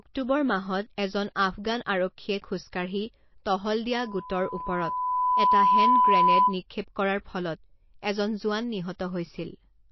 অক্টোবৰ মাহত এজন আফগান আৰক্ষীয়ে খোজকাঢ়ি টহল দিয়া গোটৰ ওপৰত এটা হেণ্ড গ্ৰেনেড নিক্ষেপ কৰাৰ ফলত এজন জোৱান নিহত হৈছিল।